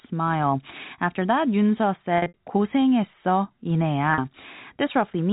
smile. After that, Yunso said 고생했어, 이내야. This roughly